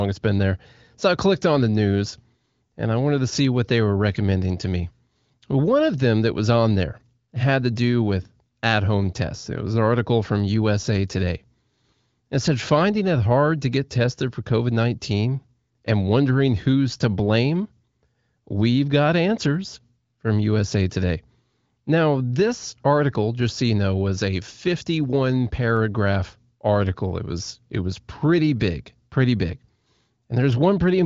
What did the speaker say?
it's been there. So I clicked on the news and I wanted to see what they were recommending to me. One of them that was on there had to do with at home tests. It was an article from USA Today. It said finding it hard to get tested for COVID 19 and wondering who's to blame. We've got answers from USA Today. Now, this article, just so you know, was a 51 paragraph article. It was it was pretty big, pretty big. And there's one pretty